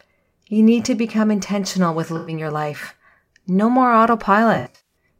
You need to become intentional with living your life. No more autopilot.